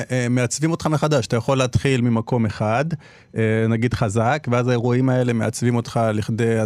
אה, מעצבים אותך מחדש. אתה יכול להתחיל ממקום אחד, אה, נגיד חזק, ואז האירועים האלה מעצבים אותך לכדי